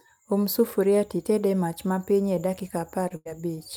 Um sufria tited e mach mapiny e dakika apar gabich